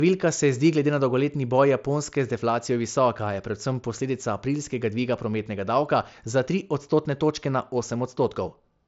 Številka se zdi glede na dolgoletni boj Japonske z deflacijo visoka, a je predvsem posledica aprilskega dviga prometnega davka za tri odstotne točke na osem odstotkov.